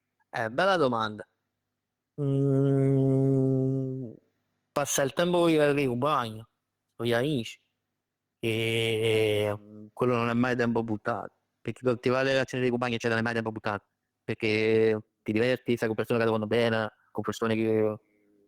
Eh bella domanda, passà il tempo con gli 'e cumpagn, con gli amici e quello non è mai tempo buttato pecchè coltivà le relazioni cu 'e cumpagn non è mai tempo buttato, pecchè ti diverti, staj cu persone cà t' vonn bene, con persone che